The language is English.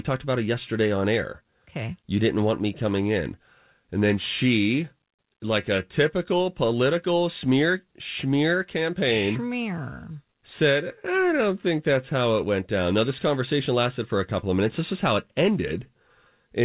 talked about it yesterday on air. Okay. You didn't want me coming in. And then she, like a typical political smear smear campaign, smear. said, I don't think that's how it went down. Now, this conversation lasted for a couple of minutes. This is how it ended. And